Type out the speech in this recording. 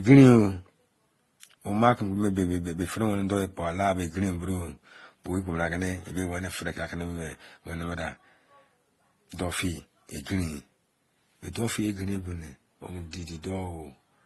egiren o eoma kinii ki be me firii weni dou yi kpo alagha bo egiren bo doo bo owei dou yi kpo alagha bo egiren bo doo bo owei ikpo bona kini ihe weni m firi kiki aki weni ngida dou fiyi egiren e be dou fiyi egiren bibini womu didi dou o